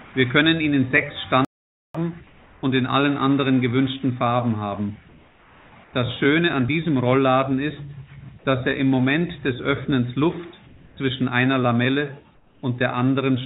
Wir können ihn in sechs Standardfarben und in allen anderen gewünschten Farben haben. Das Schöne an diesem Rollladen ist, dass er im Moment des Öffnens Luft zwischen einer Lamelle und der anderen